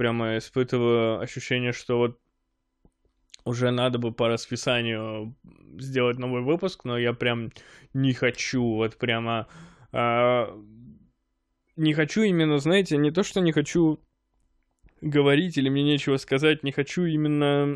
прямо испытываю ощущение, что вот уже надо бы по расписанию сделать новый выпуск, но я прям не хочу, вот прямо э, не хочу именно, знаете, не то, что не хочу говорить или мне нечего сказать, не хочу именно